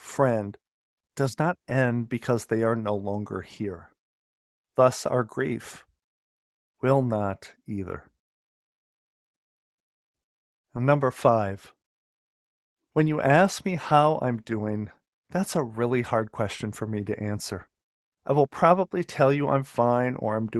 friend does not end because they are no longer here. Thus, our grief will not either. And number five, when you ask me how I'm doing, that's a really hard question for me to answer. I will probably tell you I'm fine or I'm